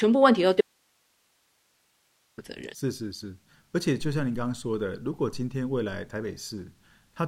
全部问题都丢责任。是是是，而且就像你刚刚说的，如果今天未来台北市它